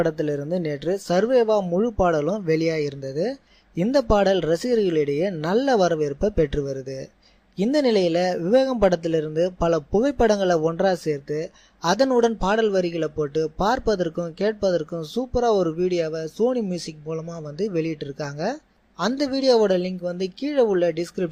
படத்திலிருந்து நேற்று சர்வேவா முழு பாடலும் வெளியாக இருந்தது இந்த பாடல் ரசிகர்களிடையே நல்ல வரவேற்பை பெற்று வருது இந்த நிலையில் விவேகம் படத்திலிருந்து பல புகைப்படங்களை ஒன்றாக சேர்த்து அதனுடன் பாடல் வரிகளை போட்டு பார்ப்பதற்கும் கேட்பதற்கும் சூப்பராக ஒரு வீடியோவை சோனி மியூசிக் மூலமாக வந்து வெளியிட்டிருக்காங்க அந்த வீடியோவோட லிங்க் வந்து கீழே உள்ள டிஸ்கிரிப்ஷனில்